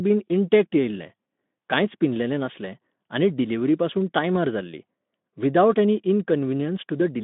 Intact येयल्लें, कांयच पिनलेलें नासलें, आनी डिलीवरीपासून टायमार जाल्ली. Without any inconvenience to the